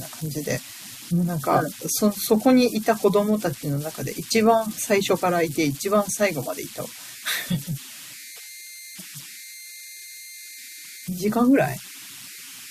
な感じで、もうなんうか、ん。そ、そこにいた子供たちの中で一番最初からいて、一番最後までいたわ。2時間ぐらい